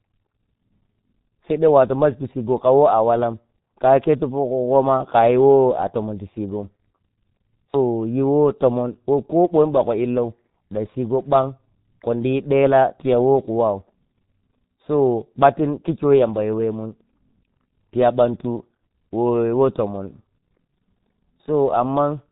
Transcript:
seɗe walo mapissigho kha wa a walam ka kyeiyi li po khugho ma ka yi wo a tomon ti pisigho him yi uwo tomon, ko ɓomi ma khu illow ya sigho ɓabg, khundi yi dela tiya wowo khu waw so kpattin khikyeyi wwo yamba yuwemun tiya ɓantu wotomon so amman